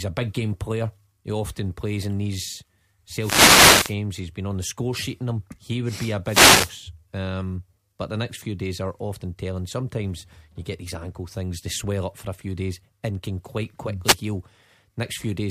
a big game player. He often plays in these Celtic Rangers games. He's been on the score sheet in them. He would be a big loss. Um, but the next few days are often telling. Sometimes you get these ankle things, they swell up for a few days and can quite quickly heal. Next few days